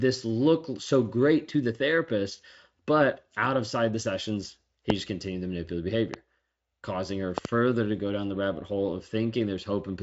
this look so great to the therapist. But out of side the sessions, he just continued the manipulative behavior, causing her further to go down the rabbit hole of thinking there's hope and